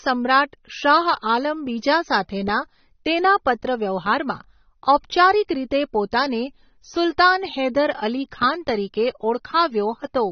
સમ્રાટ શાહઆલમ બીજા સાથેના તેના પત્રવ્યવહારમાં ઔપચારિક રીતે પોતાને સુલતાન હૈદર અલી ખાન તરીકે ઓળખાવ્યો હતો.